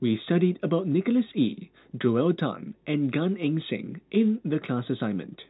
we studied about Nicholas Ee Joel Tan and Gan Eng Seng in the class assignment